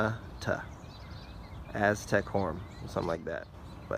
Aztec horn, something like that. But